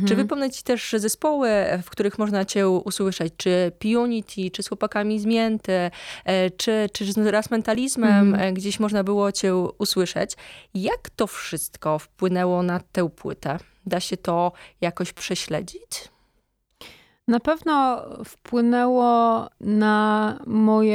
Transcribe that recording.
-hmm. czy wypomnę ci też zespoły, w których można cię usłyszeć, czy Pionity, czy z chłopakami z Mięty, czy, czy z rasmentalizmem mm -hmm. gdzieś można było cię usłyszeć. Jak to wszystko wpłynęło na tę płytę? Da się to jakoś prześledzić? Na pewno wpłynęło na moje